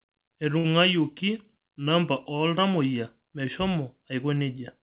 Etung'uawioki namba oo ltamoyia meshomo aiko nejia